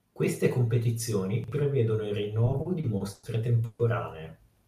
Queste competizioni prevedono il rinnovo di mostre temporanee.